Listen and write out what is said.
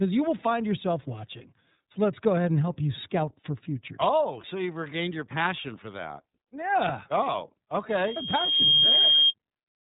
because you will find yourself watching. So let's go ahead and help you scout for futures. Oh, so you've regained your passion for that? Yeah. Oh, okay. The passion's there.